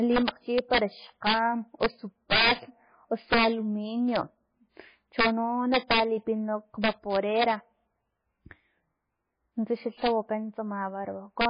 nali makgchiya para xkgam osu palhm, osu haluminio chono na talipina nak vaporera nuntsa xa lhawakan tsama barbacoa